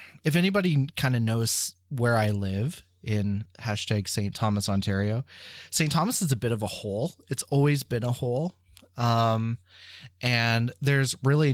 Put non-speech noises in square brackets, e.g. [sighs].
[sighs] if anybody kind of knows where I live in hashtag St. Thomas, Ontario, St. Thomas is a bit of a hole. It's always been a hole. Um, and there's really